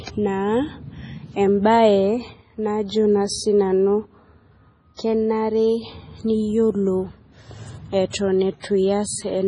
na embae najo na sinanu kenare niyiolou atan itu ias